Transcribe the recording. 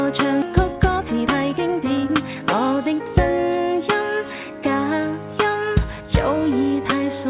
唱曲歌词太经典，我的真音假音早已太熟